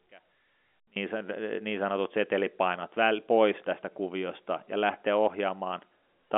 niin, niin sanotut setelipainot pois tästä kuviosta ja lähteä ohjaamaan